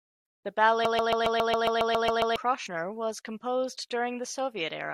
The ballet Kroshner was composed during the Soviet era.